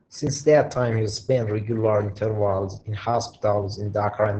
Since that time he spent regular intervals in hospitals in Dakar and